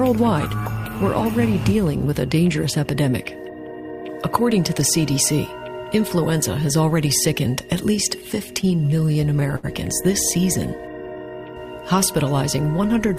Worldwide, we're already dealing with a dangerous epidemic According to the CDC, influenza has already sickened at least 15 million Americans this season, hospitalizing